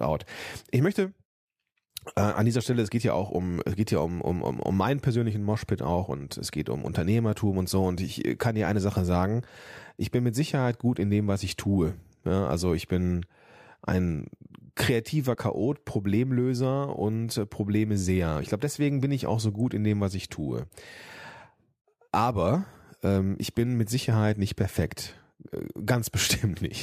Ich möchte äh, an dieser Stelle, es geht ja auch um, es geht ja um, um, um, um meinen persönlichen Moshpit auch und es geht um Unternehmertum und so. Und ich kann dir eine Sache sagen. Ich bin mit Sicherheit gut in dem, was ich tue. Ja, also ich bin ein kreativer Chaot, Problemlöser und Probleme sehr. Ich glaube, deswegen bin ich auch so gut in dem, was ich tue. Aber ähm, ich bin mit Sicherheit nicht perfekt. Äh, ganz bestimmt nicht.